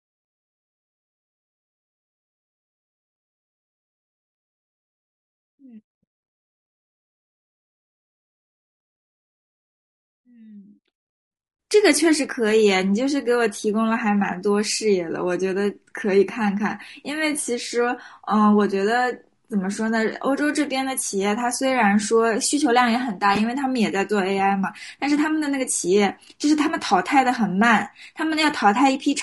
嗯嗯。这个确实可以，你就是给我提供了还蛮多视野的，我觉得可以看看。因为其实，嗯、我觉得怎么说呢，欧洲这边的企业，它虽然说需求量也很大，因为他们也在做 AI 嘛，但是他们的那个企业，就是他们淘汰的很慢，他们要淘汰一批